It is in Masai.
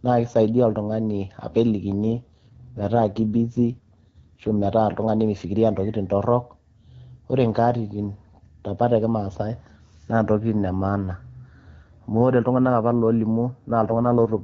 naa kisaidia oltung'ani apa elikini metaa ki busy ashu metaa oltung'ani mifikiria intokitin torrok ore inkaatitin apa tekimaasae naa ntokitin e maana amu ore iltung'anak apa lolimu naa iltung'anak lotobiko